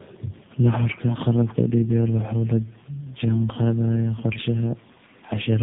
Nuxurka qalabka DPL wuxuu la jaan qaadayaa qorshayaasha casharrada.